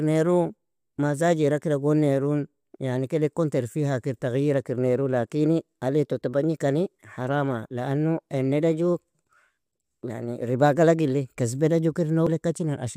nearu, mazajeara kira gon nearun, yani kede kon terfiha kir taghira kir nearu, lakini allay tota bagnikani harama, lano enneda ju, yani riba galagili, kesbeda ju kir nougil ekachinan